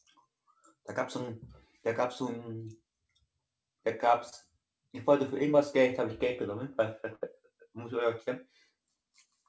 Da gab es so ein, da gab's so ein, da gab es, ich wollte für irgendwas Geld, habe ich Geld genommen, bei Black Flag, muss ich euch erklären,